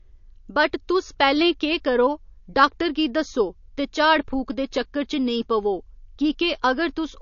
but तुस पैह्‌लें केह् करो डाक्टर गी दस्सो ते झाड़ फूक दे चक्कर च नेईं पवो की के अगर तुस